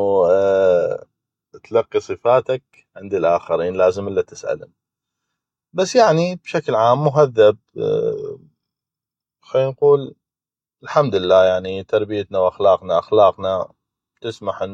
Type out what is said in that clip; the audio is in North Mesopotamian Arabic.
انوتلقي صفاتك عند الاخرين لازم الا تسألم بس يعني بشكل عام مهذب خلي نقول الحمدلله تربيتنا واخلاقنا تسمح